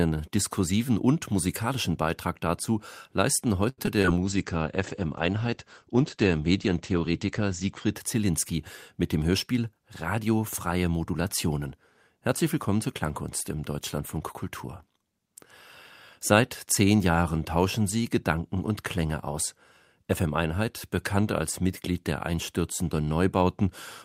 diskursiven und musikalischen Beitrag dazu leisten heute der Musiker FM Einheit und der Medientheoretiker Siegfried Zielinski mit dem Hörspiel Radio freie Modulationen. Herzlich willkommen zur Klangkunst im Deutschlandfunk Kultur. Seit zehn Jahren tauschen sie Gedanken und Klänge aus. FM Einheit, bekannt als Mitglied der einstürzenden Neubauten,